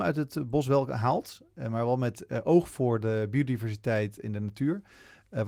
uit het bos wel haalt, maar wel met oog voor de biodiversiteit in de natuur. Eh,